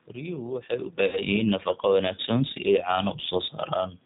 Riyuhu waxay u baahan yihiin nafaqo wanaagsan si ay caano u soo saaraan.